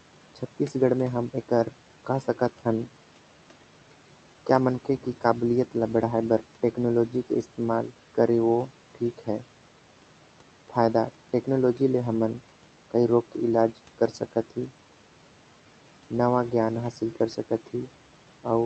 छत्तीसगढ़ में हम एकर कह सकत हन क्या मनके ले। काबिलियत ल बढ़ाई बार टर्मिनोलॉजी के इस्तेमाल करे। ओ ठीक है फायदा टेक्नालॉजी ले हमन कई रोग के इलाज कर सकत। ही नवा ज्ञान हासिल कर सकत ही आऊ